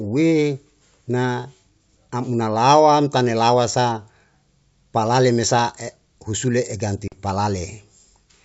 lo'ue na am una lawam kan elawa sa palale mesa husule e ganti palale,